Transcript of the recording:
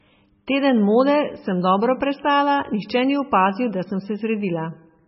Teden mode sem dobro prestala, nihče ni opazil, da sem se zredila.